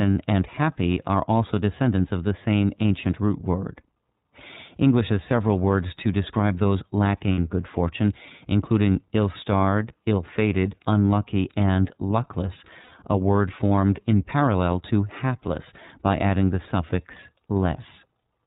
and happy are also descendants of the same ancient root word. English has several words to describe those lacking good fortune, including ill starred, ill fated, unlucky, and luckless, a word formed in parallel to hapless by adding the suffix less.